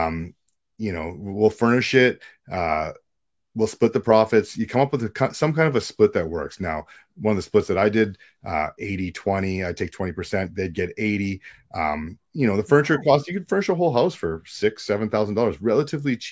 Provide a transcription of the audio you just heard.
Um, you know, we'll furnish it. Uh, we'll split the profits. You come up with a, some kind of a split that works. Now, one of the splits that I did, uh, 80, 20, I take 20%, they'd get 80. Um, you know, the furniture cost, you could furnish a whole house for six, $7,000, relatively